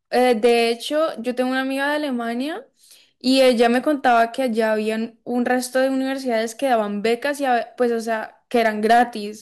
eh, de hecho, yo tengo una amiga de Alemania y ella me contaba que allá habían un resto de universidades que daban becas y, a ve- pues, o sea, que eran gratis